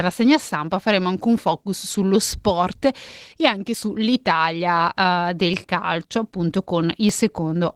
rassegna stampa faremo anche un focus sullo sport e anche sull'Italia uh, del calcio, appunto con il secondo